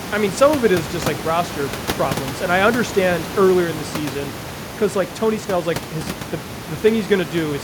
I mean, some of it is just like roster problems, and I understand earlier in the season because like Tony Snell's like his the the thing he's gonna do is